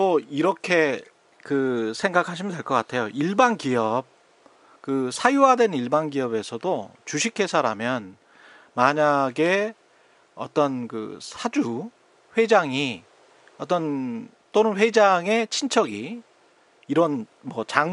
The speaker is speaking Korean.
이렇게 그 생각하시면 될 것 같아요. 일반 기업 그 사유화된 일반 기업에서도 주식회사라면 만약에 어떤 그 사주 회장이 어떤 또는 회장의 친척이 이런 뭐